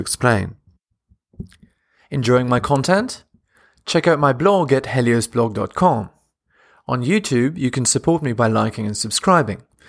explain. Enjoying my content? Check out my blog at heliosblog.com. On YouTube, you can support me by liking and subscribing.